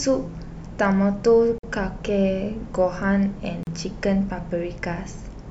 Soup Tamago Kake Gohan and Chicken Paprikas